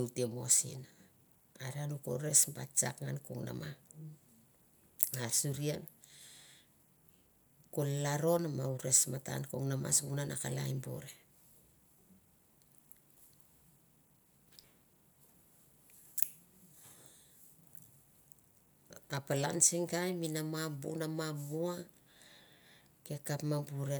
u te mo sina. An suria ko laron ma u res matan kong nama suvuna a kalaie ure ta palan segai mi nama nama mua ge kapa ma bure